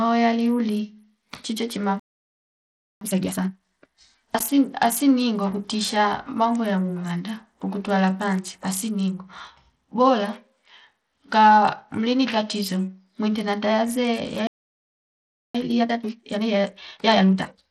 yaliuli chiche chima kusaidia sana, asin- asining kutisha mambo ya muumbanda ukutwala panji pasiningo bola ngamlini tatizo mwite natayaze yaidi ya tatu yane yae yaya nuta